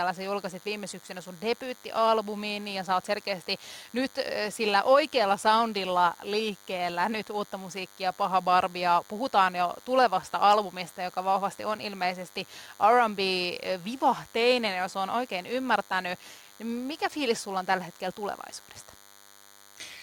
Sä julkaisit viime syksynä sun debyyttialbumin ja sä oot selkeästi nyt sillä oikealla soundilla liikkeellä. Nyt uutta musiikkia, paha barbia. Puhutaan jo tulevasta albumista, joka vahvasti on ilmeisesti R&B-vivahteinen, jos on oikein ymmärtänyt. Mikä fiilis sulla on tällä hetkellä tulevaisuudesta?